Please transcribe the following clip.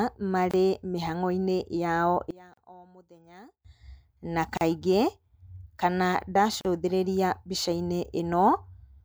marĩ mĩhang'o-inĩ yao ya o mũthenya. Na kaingĩ kana ndacũthĩrĩria mbica-inĩ ĩno,